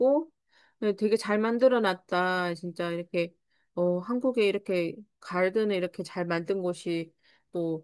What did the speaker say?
네, 되게 잘 만들어 놨다. 진짜 이렇게 어 한국에 이렇게 가든을 이렇게 잘 만든 곳이 또